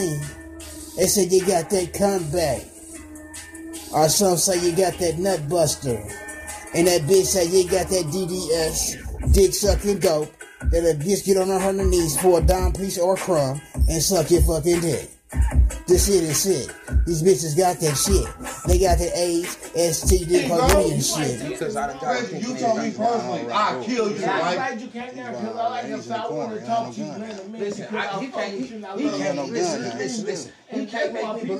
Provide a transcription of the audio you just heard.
They say you got that comeback. Or some say you got that nut buster. And that bitch say you got that DDS, dick sucking dope. That'll just get on her, her knees for a dime piece or a crumb and suck your fucking dick. This shit is shit. These bitches got that shit. They got the AIDS, STD, chlamydia shit. You, told me personally, I'll kill you, right? right? You came down because I like him, I want to talk to you. Listen, he can't, he, can't, listen, listen, listen. He can't make me